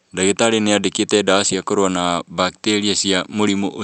Ndagĩtari nĩandĩkĩte ndawa cia kũrũa na mbakteria cia mũrimũ